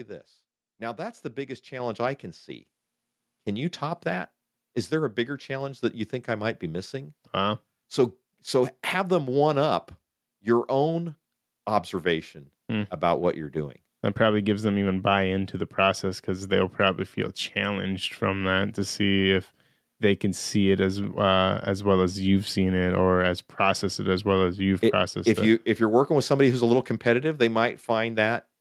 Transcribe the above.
this. Now, that's the biggest challenge I can see. Can you top that? Is there a bigger challenge that you think I might be missing? Uh-huh. So, so have them one up your own observation mm. about what you're doing. That probably gives them even buy into the process because they'll probably feel challenged from that to see if they can see it as uh, as well as you've seen it or as processed it as well as you've it, processed if it. If you if you're working with somebody who's a little competitive, they might find that